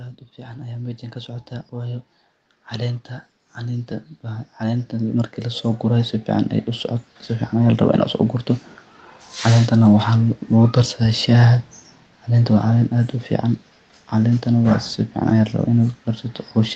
aad u fican ayaa mejan kasocota , wayo calenta marka laso guraa si fican aya laraba inaad uso gurto ,calentana waxaa lagu darsadaa shaxaa , calenta waa calen aad u fican, calentana waa si fican ayaa larabaa ina u ugu karsato oo